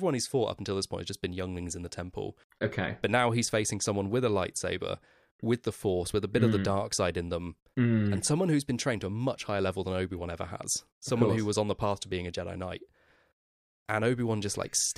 he's fought up until this point has just been younglings in the temple. Okay, but now he's facing someone with a lightsaber, with the Force, with a bit mm. of the mm. dark side in them, mm. and someone who's been trained to a much higher level than Obi Wan ever has. Someone who was on the path to being a Jedi Knight and Obi-Wan just like steps